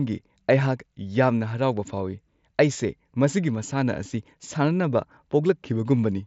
ꯈꯨꯗꯤꯡꯒꯤ, ꯑꯩꯍꯥꯛ ꯌꯥꯝꯅ ꯍꯔꯥꯎꯕ ꯐꯥꯎꯏ꯫ ꯑꯩꯁꯦ ꯃꯁꯤꯒꯤ ꯃꯁꯥꯟꯅ ꯑꯁꯤ ꯁꯥꯟꯅꯅꯕ ꯄꯣꯛꯂꯛꯈꯤꯕꯒꯨꯝꯕꯅꯤ꯫